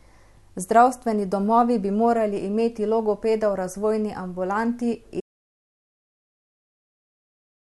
Zdravstveni domovi bi morali imeti logopeda v razvojni ambulanti